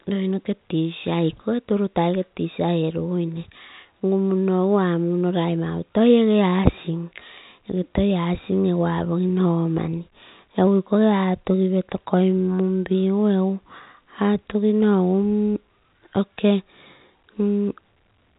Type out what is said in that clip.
loi noke teacher iii ikoge turutai gere teacher eruguina. Egu nguno amuno-amuno lai mau toi igiloge asing, egu toi asing egu apogino mani. Egu igikoge atugipio tokoimungu atotugino egu oke,